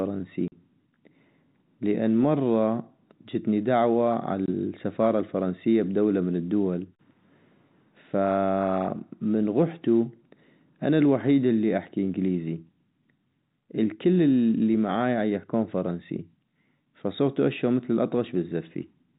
فرنسي - لان مرة جاني دعوة عالسفارة الفرنسية بدولة من الدول ، فمن غحتو أنا الوحيد الي احكي انكليزي ، الكل الي معاي عيحكون فرنسي ، فصغتو اشون مثل الأطغش بالزفي